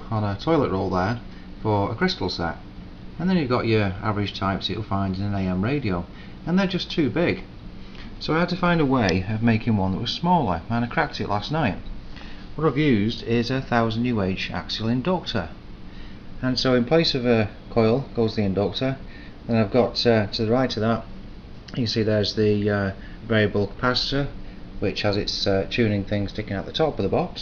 on a toilet roll there for a crystal set. And then you've got your average types you'll find in an AM radio. And they're just too big. So I had to find a way of making one that was smaller and I cracked it last night what I've used is a 1000 UH axial inductor and so in place of a coil goes the inductor and I've got uh, to the right of that you see there's the uh, variable capacitor which has its uh, tuning thing sticking out the top of the box